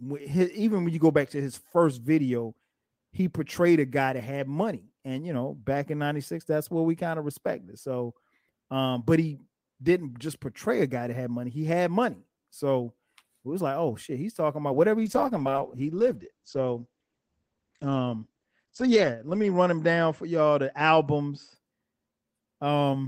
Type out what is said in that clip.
even when you go back to his first video, he portrayed a guy that had money. And you know, back in '96, that's what we kind of respected. So, um, but he didn't just portray a guy that had money; he had money. So it was like, oh shit, he's talking about whatever he's talking about. He lived it. So, um, so yeah, let me run them down for y'all. The albums, um,